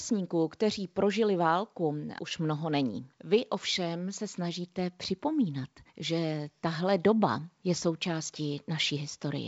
současníků, kteří prožili válku, už mnoho není. Vy ovšem se snažíte připomínat, že tahle doba je součástí naší historie